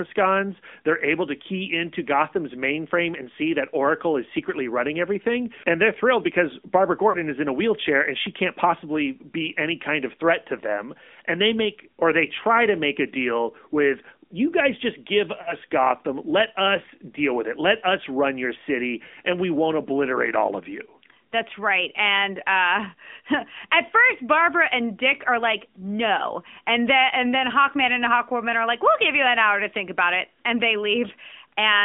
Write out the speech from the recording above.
absorbascons, they're able to key into Gotham's mainframe and see that Oracle is secretly running everything. And they're thrilled because Barbara Gordon is in a wheelchair and she can't possibly be any kind of threat to them. And they make, or they try to make a deal with you guys just give us Gotham, let us deal with it, let us run your city, and we won't obliterate all of you. That's right. And uh, at first, Barbara and Dick are like, no. And then, and then Hawkman and Hawkwoman are like, we'll give you an hour to think about it. And they leave. And